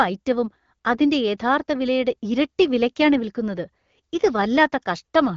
ഐറ്റവും അതിന്‍റെ യഥാർത്ഥ വിലയുടെ ഇരട്ടി വിലയ്ക്കാണ് വിൽക്കുന്നത് . ഇത് വല്ലാത്ത കഷ്ടമാണ്